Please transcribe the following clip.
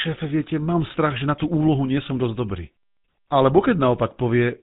šéfe, viete, mám strach, že na tú úlohu nie som dosť dobrý. Alebo keď naopak povie,